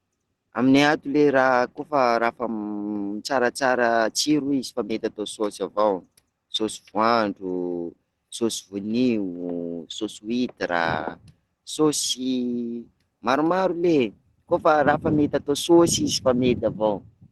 Aminay ato ley raha koa fa raha m- tsaratsara tsiro izy efa mety atao saosy avao, saosy voanjo, saosy voanio, saosy huitre, saosy- maromaro ley, koa fa raha efa mety saosy izy efa mety avao.